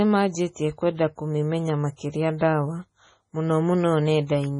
nimaanjtie kwenda kũmimenya makiria dawa, mũno mũno neda-ini.